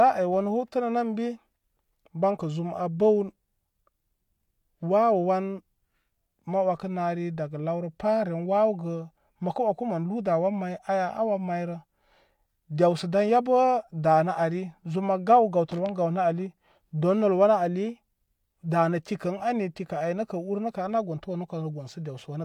ay wanə wan tənən bi bankə zum a bəw wawəwan mə wəkə nari daga lawrəpa ren wawəgə məkə wəku mən lu da wan may ayya á wan mayrə dewsə dan yabə danə ari zum a gaw gawtəl wan gawnə ali don nol wanə ali danə tikə ən ani tikə ay nəkə ur nəkə a gontə wanu kanrə gənsə gonsə wani